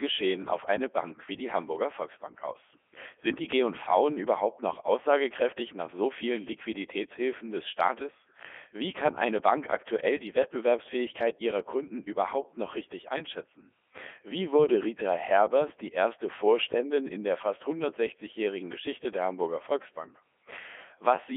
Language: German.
Geschehen auf eine Bank wie die Hamburger Volksbank aus? Sind die G&Vn überhaupt noch aussagekräftig nach so vielen Liquiditätshilfen des Staates? Wie kann eine Bank aktuell die Wettbewerbsfähigkeit ihrer Kunden überhaupt noch richtig einschätzen? Wie wurde Rita Herbers die erste Vorständin in der fast 160-jährigen Geschichte der Hamburger Volksbank? was sie